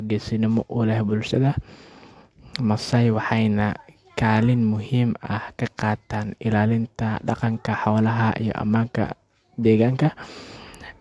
geesinimo u leh bulshada Maasai waxayna kaalin muhiim ah ka qaataan ilaalinta dhaqanka, xoolaha, iyo ammaanka deegaanka.